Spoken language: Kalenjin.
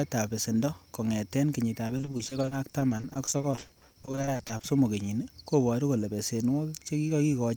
besendo kongeten kenyitab elpusiek oeng ak taman ak sogol bokoi arawetab somok kenyini koboru kole besenwogik chekikikochi